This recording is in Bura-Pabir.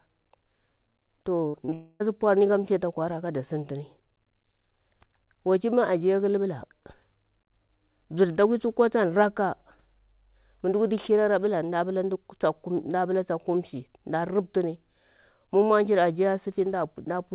mjir asi purni ka thi afa kwara kada sintini waci mu ajiya ƙa lubula mzir daƙwai ko tan rakka ma thirari a ɓula da pila ta kumshi mda ruptimi mu manar ajiya a sifi mda